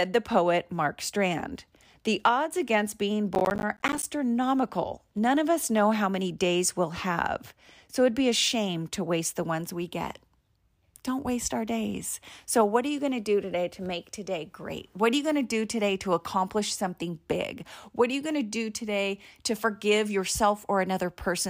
the poet Mark Strand. The odds against being born are astronomical. None of us know how many days we'll have, so it'd be a shame to waste the ones we get. Don't waste our days. So, what are you going to do today to make today great? What are you going to do today to accomplish something big? What are you going to do today to forgive yourself or another person